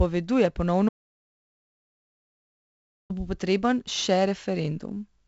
prepoveduje ponovno pa bo potreben še referendum.